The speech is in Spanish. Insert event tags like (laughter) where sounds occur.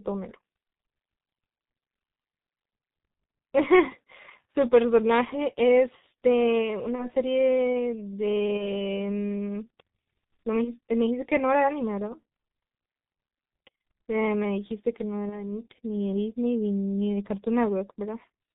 todo negro. (laughs) Su personaje es de una serie de... mm, No me dijiste, me dijiste que no era de anime, ¿verdad? Eh, me dijiste que no era Nick, ni de Disney, ni, ni de Cartoon Network, ¿verdad?